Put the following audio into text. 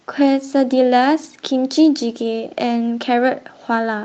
Quesadillas Kimchi Jjigae and Carrot Halwa